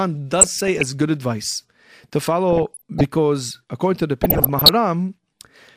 Maran does say as good advice to follow because, according to the opinion of Maharam,